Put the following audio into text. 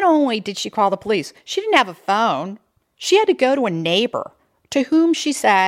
only did she call the police, she didn't have a phone. She had to go to a neighbor to whom she said,